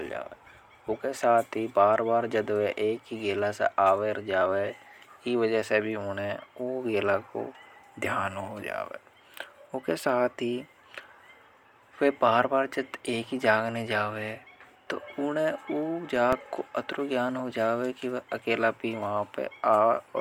जाव। उनके साथ ही बार बार जदवे एकी गेला से आवे और जावे। ही वज़े से भी उन्हें उन गेला को ध्यान हो जावे। उनके साथ ही फिर बार बार जदवे एकी जावे ने जावे। तो उन्हें उन जाग को अत्रुज्ञान हो जावे कि वे अकेला भी वहाँ पे आ